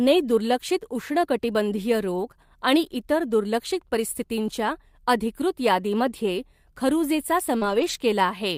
ने दुर्लक्षित उष्णकटिबंधीय रोग आणि इतर दुर्लक्षित परिस्थितींच्या अधिकृत यादीमध्ये खरुजेचा समावेश केला आहे.